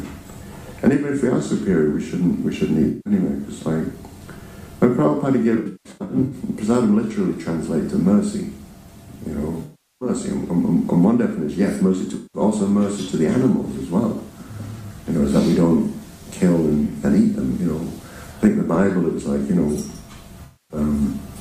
And even if we are superior, we shouldn't, we shouldn't eat anyway, because like, when Prabhupada gave us prasadam, prasadam literally translates to mercy. You know, mercy, on, one definition, yes, mercy to also mercy to the animals as well. You know, is that we don't kill and, and eat them, you know. I think the Bible, it was like, you know, um,